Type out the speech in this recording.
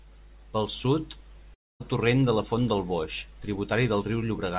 Pel sud, el torrent de la font del boix, tributari del riu